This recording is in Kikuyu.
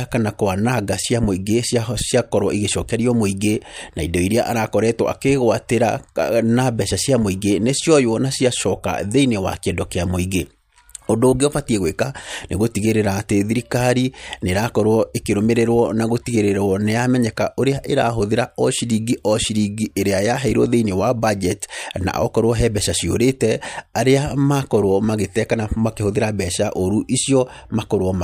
kana kwananga cia mũingĩ, ciakorwo igĩcokerio mũingĩ, na indo irĩa arakoretwo akĩgwatĩra na mbeca cia mũingĩ nĩ cioywo, na cia coka thĩinĩ wa kĩndũ kia mũingĩ. Ũndũ ũngĩ ũbatĩe gwĩka nĩ gũtĩgĩrĩra atĩ thirikari nĩ ĩrakorwo ĩkĩrũmĩrĩrwo na gũtigĩrĩrwo nĩ ĩramenyeka ũrĩa ĩrahũthĩra o ciringi o ciringi ĩrĩa yaheirwo thĩinĩ wa budget, na okorwo hena mbeca ciũrĩte, arĩa makorwo magĩte, kana makĩhũthĩra mbeca ũrũ icio makorwo